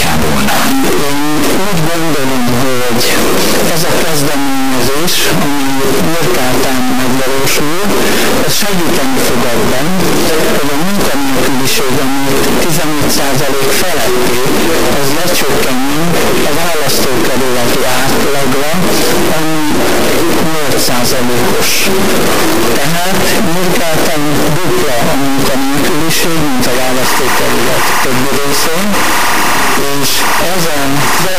Én úgy gondolom, hogy ez a kezdeményezés, amely itt Nyírkátán megvalósul, az segíteni fog abban, hogy a munkanélküliség, amit 15% feletti, az lecsökkenjen a választókerületi átlagra, ami 8%-os tehát Nyírkátán dupla a munkanélküliség, mint a választókerület többi részén, és ez az